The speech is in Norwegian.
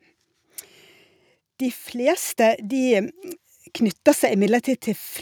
De fleste, de knytter seg imidlertid til